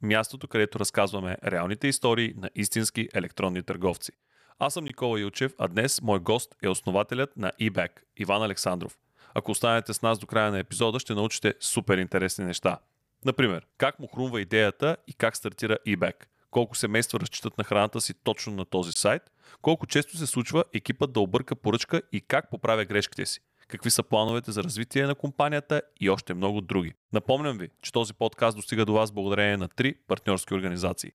мястото, където разказваме реалните истории на истински електронни търговци. Аз съм Никола Илчев, а днес мой гост е основателят на eBack, Иван Александров. Ако останете с нас до края на епизода, ще научите супер интересни неща. Например, как му хрумва идеята и как стартира eBack – колко семейства разчитат на храната си точно на този сайт, колко често се случва екипът да обърка поръчка и как поправя грешките си какви са плановете за развитие на компанията и още много други. Напомням ви, че този подкаст достига до вас благодарение на три партньорски организации.